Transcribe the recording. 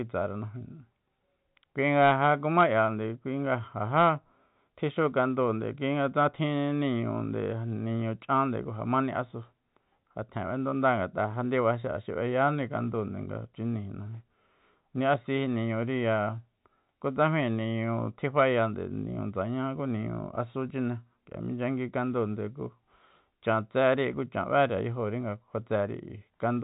najmíi kuinga ja kumá k'iande kuinga ja já tjixú kandúunde kuinga tsa tjin niñunde niñu ch'ande ku ja ma ni'asu ja tjen b'endunda ngat'a ja ndiba xi'a xi b'eyáni kandunde nga chiníi najmi niasi niñuriya kutsamíi niñu tjifayande niñu ndsaña ku niñu asu chine minchyagui kandunde ku chan tseri ku chan b'ére yajori nga kjua tseri ayi kandu